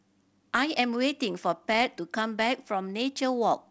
I am waiting for Pat to come back from Nature Walk